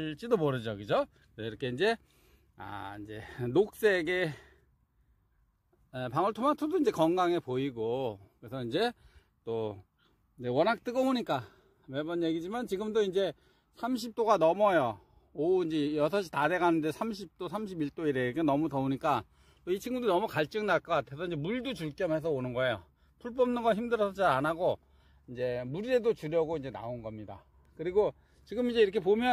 모르죠 그죠? 이렇게 이제 아 이제 녹색의 방울토마토도 이제 건강해 보이고 그래서 이제 또이 워낙 뜨거우니까 매번 얘기지만 지금도 이제 30도가 넘어요. 오후 이제 6시 다 돼가는데 30도, 31도 이래. 너무 더우니까 이 친구도 너무 갈증 날 것 같아서 이제 물도 줄 겸 해서 오는 거예요. 풀 뽑는 거 힘들어서 잘 안 하고 이제 물이라도 주려고 이제 나온 겁니다. 그리고 지금 이제 이렇게 보면